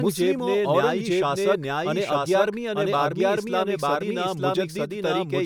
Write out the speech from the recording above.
મુસ્લિમો ઔરંગઝેબને ન્યાયી શાસક અને અગિયારમી અને બારમી ઈસ્લામિક સદીના